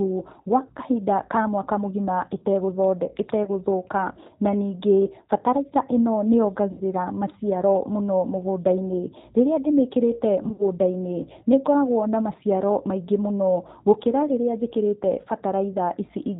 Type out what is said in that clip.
gwa kahinda ka mwaka mũgima ĩtegũthũka, na ningĩ bataraitha ĩno nĩyongagĩrĩra maciaro mũno mũgũndainĩ, rĩrĩa ndĩmĩkĩrĩte mũgũndainĩ nĩngoragwo na maciaro maingĩ mũno gũkĩra rĩrĩa njĩkĩrĩte bataraitha ici ingĩ